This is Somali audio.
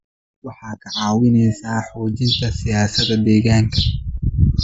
Waxaad ka caawinaysaa xoojinta siyaasadaha deegaanka.